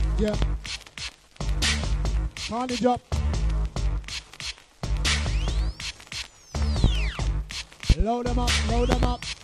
yeah. Karnage up. Load them up, load them up.